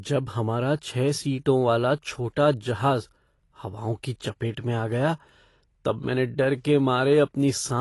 जब हमारा छः सीटों वाला छोटा जहाज हवाओं की चपेट में आ गया तब मैंने डर के मारे अपनी सांस